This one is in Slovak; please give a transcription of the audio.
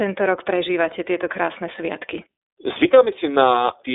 tento rok prežívate tieto krásne sviatky? Zvykáme si na tie